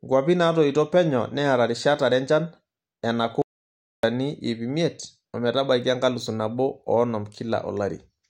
natoito penyo neata rishat are enchan enaku milimitani iip miet ometabaiki enkalusu nabo oonom kila olari.